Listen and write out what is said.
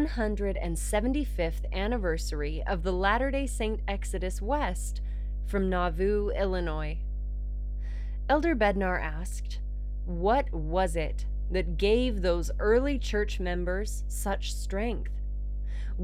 175th anniversary of the Latter day Saint Exodus West from Nauvoo, Illinois. Elder Bednar asked, What was it that gave those early church members such strength?